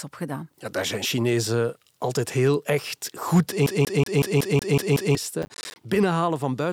opgedaan. Ja, daar zijn Chinezen altijd heel echt goed in geweest. Hè? Binnenhalen van